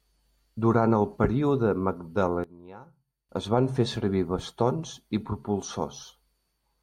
Durant el període magdalenià es van fer servir bastons i propulsors.